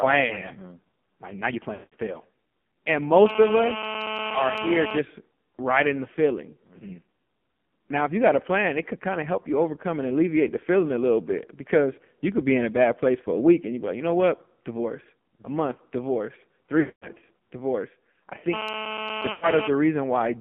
plan. Without a plan. Mm-hmm. Now you're planning fail. And most of us are here just riding the feeling. Mm-hmm. Now, if you got a plan, it could kind of help you overcome and alleviate the feeling a little bit because you could be in a bad place for a week and you'd be like, you know what? Divorce. A mm-hmm. month, divorce. Three months, divorce. I think the part of the reason why